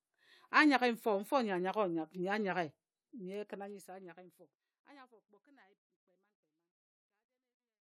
a, anyaghe mfor, mfor nyi oyagha-onyak nyi anyaghe nyi kun a use anyaghe mfor anyi afor kpe okun ayip kpe man kpe man kan jen eri